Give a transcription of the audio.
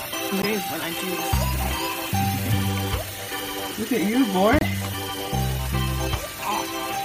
when I do this. Look at you, boy.